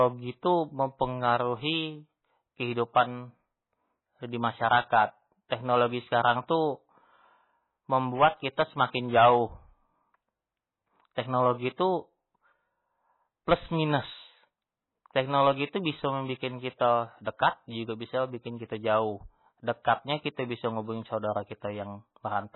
tu mempengaruhi kehidupan di masyarakat, teknologi sekarang tu membuat kito semakin jauh, teknologi tu plus minus, teknologi tu biso bikin kito dekat, jugo bisa bikin kito jauh, dekat nyo kito biso menghubungi saudaro kito yang merantau